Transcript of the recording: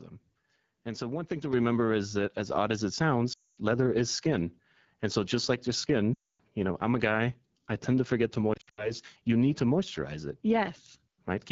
them. And so one thing to remember is that as odd as it sounds, leather is skin. And so just like your skin, you know, I'm a guy, I tend to forget to moisturize. You need to moisturize it. Yes right?